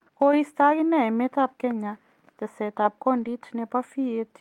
Koisot agineei emet ab Kenya teseet ab kodid nebo VAT.